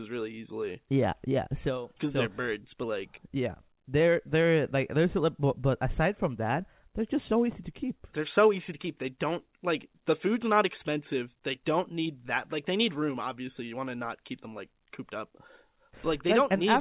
really easily. Yeah, yeah. So because so, they're birds, but like, yeah, they're they're like there's a but, but aside from that, they're just so easy to keep. They're so easy to keep. They don't like the food's not expensive. They don't need that. Like they need room. Obviously, you want to not keep them like cooped up. But, like they and, don't and need after,